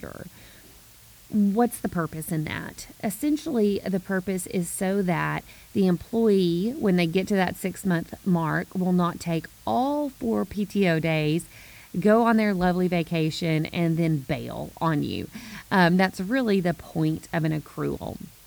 what's the purpose in that? Essentially, the purpose is so that the employee, when they get to that six month mark, will not take all four PTO days go on their lovely vacation and then bail on you. Um, that's really the point of an accrual.